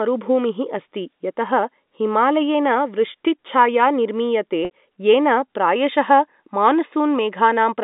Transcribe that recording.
मरुभूमिः अस्ति यतः हिमालयेन वृष्टिच्छाया निर्मीयते येन प्रायशः मानसून मेघानां